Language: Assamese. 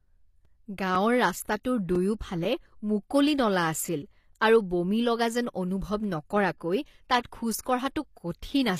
গাঁৱৰ ৰাস্তাটোৰ দুয়োফালে মুকলি নলা আছিল আৰু বমি লগা যেন অনুভৱ নকৰাকৈ তাত খোজ কঢ়াটো কঠিন